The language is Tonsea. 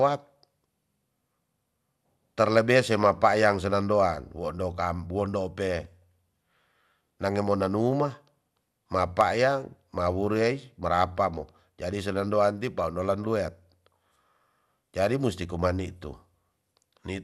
telrlebe semapayang senandoan wondo kan wondo pe nange mona numa mapayang mawuru yai marapa mo jadi senandolan ti pandolan luet jadi musti kuman nitu, nitu